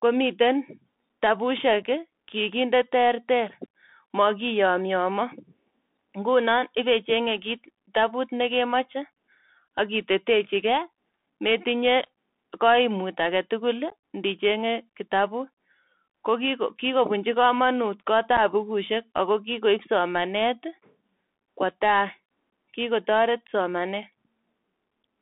komiten kitabusiek kikinde terter mokiyomyo. Ngunon ibecheng'e kit kitabut nekemoche ak itetechikei metinye koimut agetukul ndicheng'e kitabut. Koki kokikobunji komonut kotab bukusiek ako kikoib somanet kwo tai, kikotoret somanet.